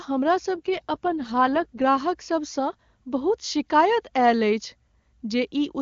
हमरा सभकेँ अपन हालक ग्राहक सबसँ बहुत शिकायत आयल अछि जे ई